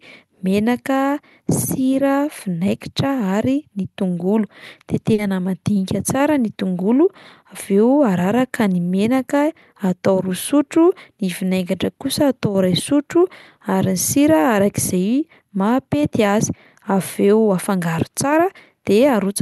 menaka, sira, vinaingitra ary ny tongolo, tetehana madinika tsara ny tongolo, avy eo araraka ny menaka atao roa sotro, ny vinaingitra atao iray sotro ary ny sira arak'izay mampety azy, avy eo afangaro tsara de arotsaka